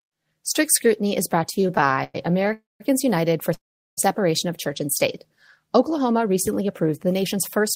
Strict Scrutiny is brought to you by Americans United for Separation of Church and State. Oklahoma recently approved the nation's first